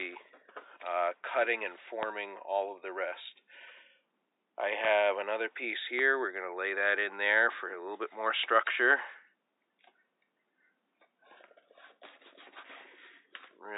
be uh, cutting and forming all of the rest. I have another piece here. We're going to lay that in there for a little bit more structure. Really